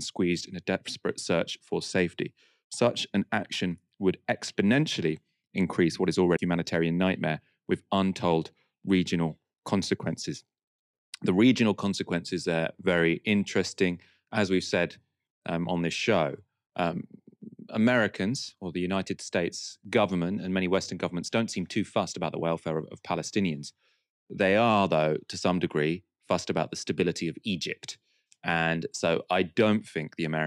squeezed in a desperate search for safety. Such an action would exponentially increase what is already humanitarian nightmare with untold regional consequences. The regional consequences are very interesting. As we've said um, on this show, um, Americans or the United States government and many Western governments don't seem too fussed about the welfare of, of Palestinians. They are, though, to some degree, fussed about the stability of Egypt. And so I don't think the